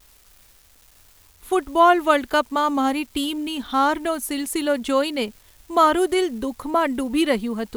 football world કપમાં મારી ટીમની હારનો સિલસિલો જોઈને મારું દિલ દુઃખમાં ડૂબી રહ્યું